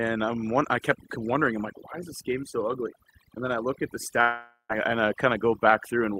And I'm one. I kept wondering. I'm like, why is this game so ugly? And then I look at the stat I and I kind of go back through and